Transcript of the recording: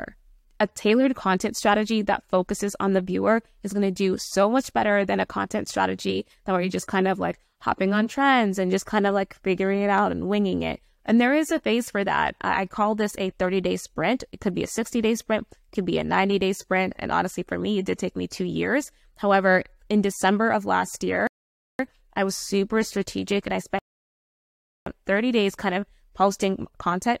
a tailored content strategy that focuses on the viewer is going to do so much better than a content strategy that where you're just kind of like hopping on trends and just kind of like figuring it out and winging it. And there is a phase for that. I call this a 30 day sprint. It could be a 60 day sprint, it could be a 90 day sprint. And honestly, for me, it did take me two years. However, in December of last year, I was super strategic and I spent 30 days kind of posting content